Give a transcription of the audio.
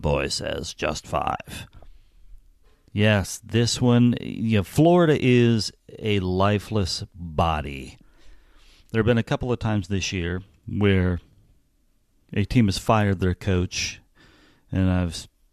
boy says just five. Yes, this one, you know, Florida is a lifeless body. There have been a couple of times this year where a team has fired their coach, and I've